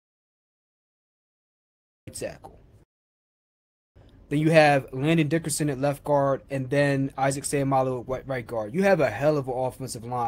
right tackle. Then you have Landon Dickerson at left guard, and then Isaac Seumalo at right guard. You have a hell of an offensive line